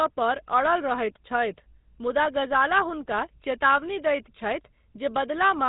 पर अड़ल रहैत छथि, मुदा ग़ज़ाला हुनका चेतावनी दैत छथि जे बदला